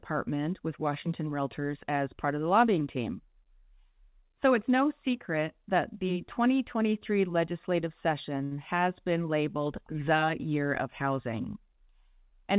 Department with Washington Realtors as part of the lobbying team. So it's no secret that the mm. 2023 legislative session has been labeled the year of housing. And